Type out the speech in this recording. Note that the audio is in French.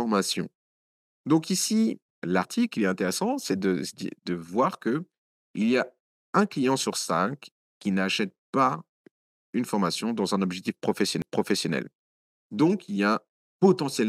formation. Donc ici, l'article est intéressant, c'est de, de, voir que il y a un client sur cinq qui n'achète pas une formation dans un objectif professionnel. Donc, il y a potentiellement